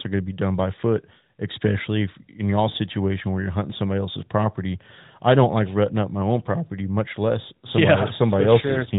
are going to be done by foot, especially if in you situation where you're hunting somebody else's property. I don't like rutting up my own property, much less somebody, yeah, somebody else's. Sure.